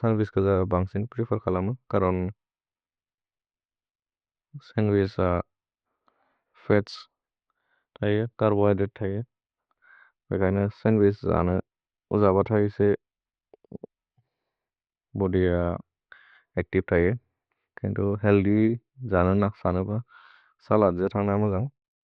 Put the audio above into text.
Sandwich क ज बन्सिन् प्रेफेर् खलम। करन् सन्द्विछ् फत्स् थये, चर्बोह्य्द्रते थये। भेगने सन्द्विछ् जन उजब थये, इसे बोधि अच्तिवे थये। किन्दु हेअल्थ्य् जन नक्सन ब। सलद् जन उजब।